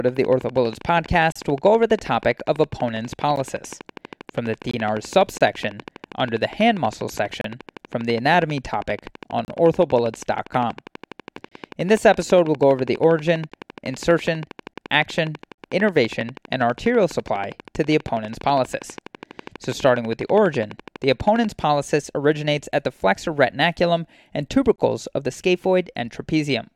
of the OrthoBullets podcast will go over the topic of opponens pollicis, from the thenar's subsection under the hand muscle section from the anatomy topic on orthobullets.com. In this episode, we'll go over the origin, insertion, action, innervation, and arterial supply to the opponens pollicis. So, starting with the origin, the opponens pollicis originates at the flexor retinaculum and tubercles of the scaphoid and trapezium.